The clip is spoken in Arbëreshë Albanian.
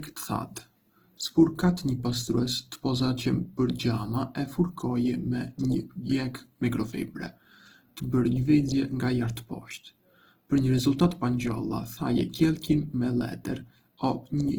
leckë të thatë. Spërkat një pastrues të posaçëm për xhama e fërkoje me një leckë mikrofibre, të bërë lëvizje nga lart poshtë. Për një rezultat pa njolla, thaje qelkin me letër o një